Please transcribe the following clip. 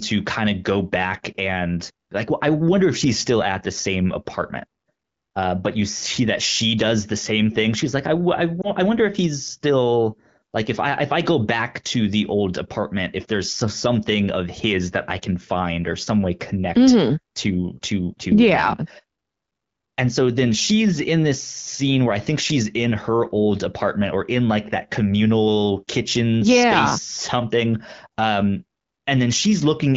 to kind of go back and like, well, I wonder if she's still at the same apartment. Uh, but you see that she does the same thing. She's like, I, w- I, w- I wonder if he's still like if I if I go back to the old apartment, if there's so- something of his that I can find or some way connect mm-hmm. to to to yeah. Him. And so then she's in this scene where I think she's in her old apartment or in like that communal kitchen yeah. space something. Um, and then she's looking